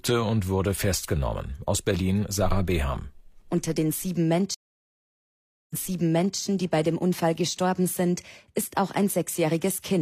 und wurde festgenommen. Aus Berlin Sarah Beham. Unter den sieben Menschen, die bei dem Unfall gestorben sind, ist auch ein sechsjähriges Kind.